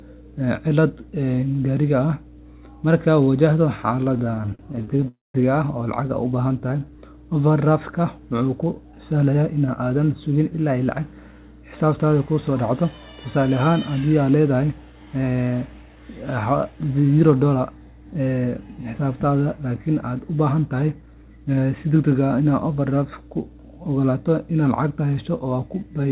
cilad gaarigaaga ah. Markaad wajahdo xaalad degdeg ah oo lacag u baahan, overdraft-ka wuxuu kuu sahlayaa in aadan sugin illaa lacag xisaabtaada kusoo dhacdo. Tusaale ahaan, haddii aad leedahay eber dolarka xisaabtaada, laakiin aad u baahan tahay lacag si degdeg ah, overdraft-ka wuxuu kuu oggolaanayaa inaad lacagtaas hesho oo aad